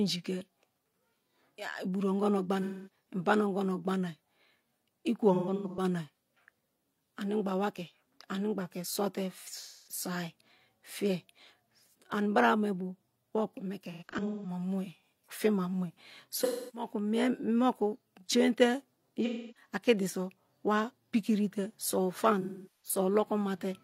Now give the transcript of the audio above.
inji ke buru ongono gbanai, inbana animgba wake animgba ka swate soi fie anibra me loo wa okome ke anga ma mie fima mue so jein te akidi so wa pikiri te so fante lokomate.